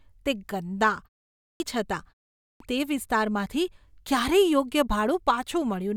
તે ગંદા, ગીચ હતાં, તેને તે વિસ્તારમાંથી ક્યારેય યોગ્ય ભાડું પાછું મળ્યું